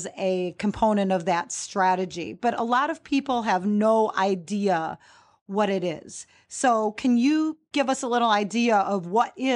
a component of that strategy. But a lot of people have no idea what it is. So can you give us a little idea of what is